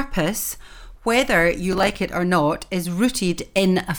purpose, whether you like it or not, is rooted in a